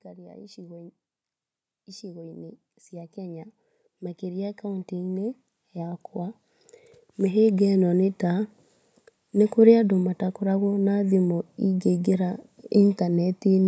aikari a icigo-inĩ cia Kenya, makĩria kauntĩ-inĩ yakwa. Mĩhĩnga ĩno nĩta; nĩ kũrĩ na andũ matakoragwo na thimũ ingĩingĩra intaneti-inĩ.